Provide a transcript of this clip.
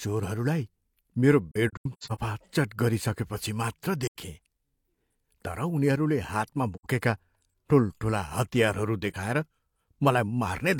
चोरहरूलाई मेरो बेडरुम सफाचट गरिसकेपछि मात्र देखेँ, तर उनीहरूले हातमा बोकेका ठुल्ठुला हतियारहरू देखाएर मलाई मार्ने